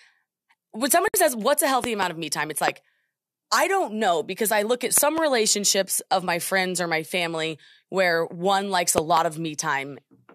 when somebody says, What's a healthy amount of me time? It's like, I don't know because I look at some relationships of my friends or my family where one likes a lot of me time.